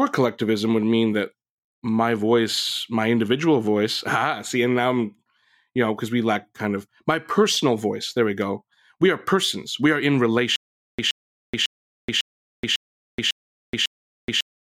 collectivism would mean that my voice, my individual voice. Ah, see, and now I'm, you know, because we lack kind of my personal voice. There we go. We are persons. We are in relation,